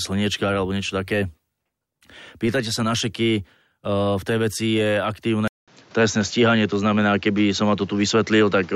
slniečkár alebo niečo také. Pýtajte sa na šeky, e, v tej veci je aktívne trestné stíhanie, to znamená, keby som vám to tu vysvetlil, tak